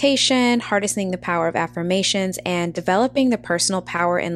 meditation, harnessing the power of affirmations, and developing the personal power and